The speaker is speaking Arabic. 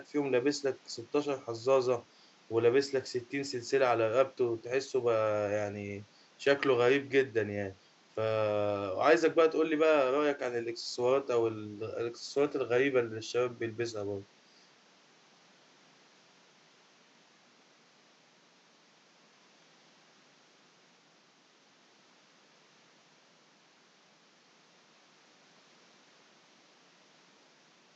فيهم لابس لك 16 حزازة ولابس لك 60 سلسلة على رقبته تحسه بقى يعني شكله غريب جدا يعني فعايزك بقى تقول لي بقى رأيك عن الاكسسوارات او ال- الاكسسوارات الغريبة اللي الشباب بيلبسها برضه